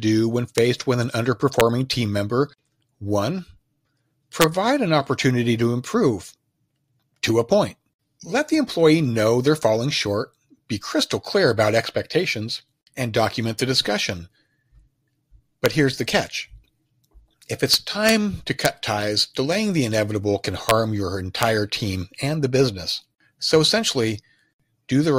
do when faced with an underperforming team member one, provide an opportunity to improve to a point. Let the employee know they're falling short, be crystal clear about expectations, and document the discussion. But here's the catch if it's time to cut ties, delaying the inevitable can harm your entire team and the business. So essentially, do the